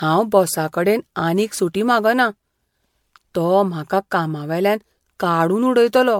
हांव बॉसाकडेन आनीक सुटी मागना. तो म्हाका कामावेल्यान काडून उडयतलो.